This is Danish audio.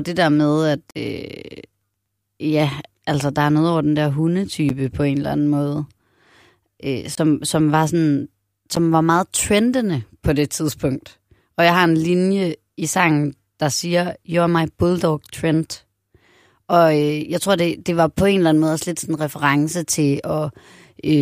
det der med, at øh, ja, altså der er noget over den der hundetype på en eller anden måde, øh, som, som var sådan, som var meget trendende på det tidspunkt. Og jeg har en linje i sangen, der siger, You're my bulldog trend. Og øh, jeg tror, det, det var på en eller anden måde også lidt sådan en reference til at